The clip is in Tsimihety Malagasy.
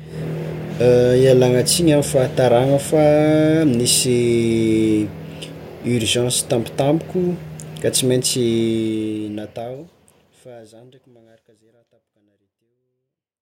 Ialagna tsiny amy fahatarana fa nisy urgence tampotampoko ka tsy maintsy natao, fa zah ndraiky magnaraka ze raha tapakinareo teo